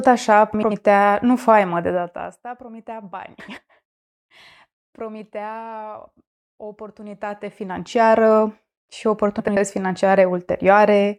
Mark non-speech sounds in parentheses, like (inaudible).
așa promitea, nu faimă de data asta, promitea bani. (laughs) promitea o oportunitate financiară și oportunități financiare ulterioare.